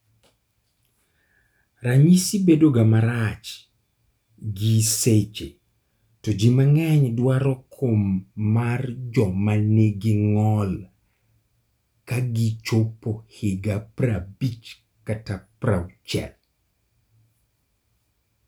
Ranyisi bedo ga marach gi seche to jii mang'eny dwaro kom mar joma nigi ng'ol ka gichopo higa prabich kata prauchiel